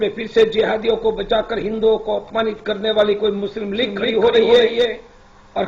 में फिर से जिहादियों को बचाकर हिंदुओं को अपमानित करने वाली कोई मुस्लिम लीग खड़ी हो रही है और